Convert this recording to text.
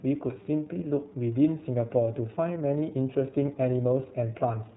we could simply look within Singapore to find many interesting animals and plants